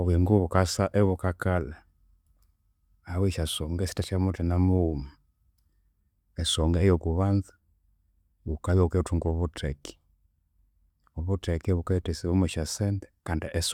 Obuyingo bukasa ibukakalha ahabwa esyasonga esithe syamuthina mughuma. Esonga eyokubanza, ghukabya ighukithunga obutheke. Obutheke bukayithayisibawa mwesyasente kandi